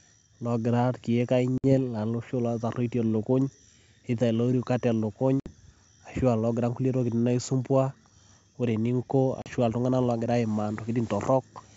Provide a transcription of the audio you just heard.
logira irkeek ainyal, loshi lotarruotie lukuny, loirukate lukuny, ashua logira nkulie tokiting' aisumbua. Ore eninko ashua iltung'anak logira aimaa ntokiting' torrok,